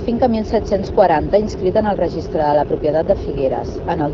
finca mil sis-cents quaranta, inscrita en el Registre de la Propietat de Figueres, en el